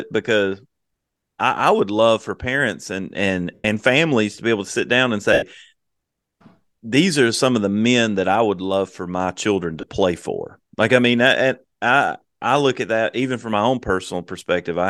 it because I, I would love for parents and, and, and families to be able to sit down and say, these are some of the men that I would love for my children to play for. Like, I mean, I, I, I look at that even from my own personal perspective. I